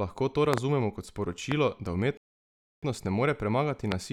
Lahko to razumemo kot sporočilo, da umetnost ne more premagati